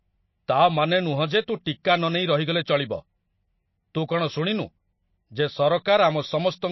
ତା' ମାନେ ନୁହଁ ଯେ ତୁ ଟିକା ନନେଇ ରହିଗଲେ ଚଳିବ । ତୁ କ'ଣ ଶୁଣିନୁ ଯେ ସରକାର ଆମ ସମସ୍ତଙ୍କ